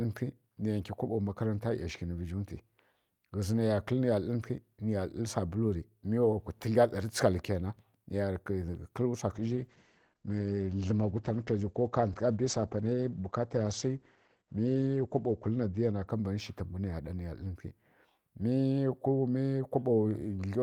dlǝntǝghi niya nkyi kaɓo makaranta ˈyashǝghǝni vǝzhuntwi ghǝ naiyan kǝl niya dlǝntǝghi niya dlǝ sabulu ri mi wa tǝgla ɗarǝ tsǝghalǝ kyainanfa niya rǝ kǝl wsa khǝzhi dlǝma kutanǝ kilazhi mi kantǝgha na kǝlazhi bisa pana ri bukataya si kaɓowa kwul na diya na waya mbanǝ shi tǝmbwu nniya dlǝrtǝghi mi kaɓowa glau